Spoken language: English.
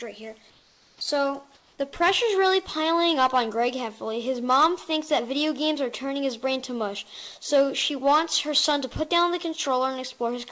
right here. So, the pressure's really piling up on Greg heavily. His mom thinks that video games are turning his brain to mush, so she wants her son to put down the controller and explore his